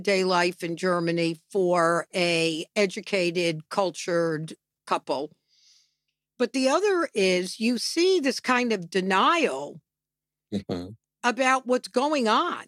day life in Germany for a educated, cultured couple. But the other is you see this kind of denial mm-hmm. about what's going on.